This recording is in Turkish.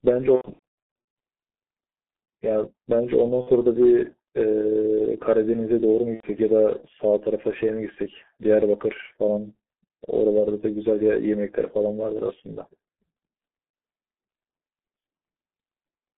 bence on, Ya bence ondan sonra da bir e, Karadeniz'e doğru mu gitsek ya da sağ tarafa şey mi gitsek? Diyarbakır falan. Oralarda da güzel ye- yemekler falan vardır aslında.